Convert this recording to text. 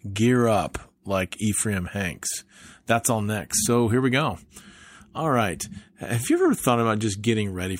gear up like Ephraim Hanks. That's all next. So here we go. All right. Have you ever thought about just getting ready